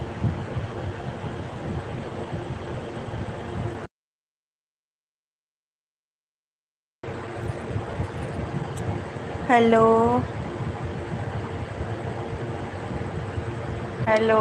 hello hello